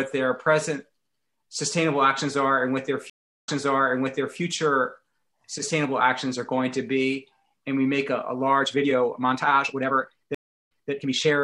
what their present sustainable actions are, and what their future sustainable actions are going to be. And we make a, a large video montage, whatever, that can be shared